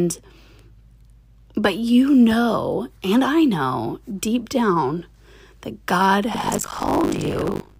but you know, and I know deep down that God has called you